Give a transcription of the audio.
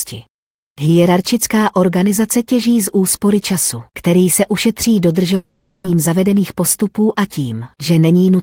Hierarchická organizace těží z úspory času, který se ušetří dodržováním zavedených postupů a tím, že není